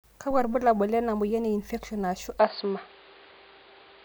kakua irbulabol le moyian e infections, and/or asthma.